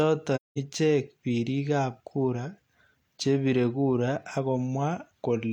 chotoon icheek biriik ab kura chebire kura agomwa kole